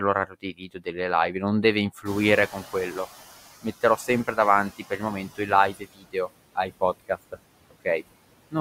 dell'orario dei video delle live, non deve influire con quello. Metterò sempre davanti per il momento i live video ai podcast, ok? Non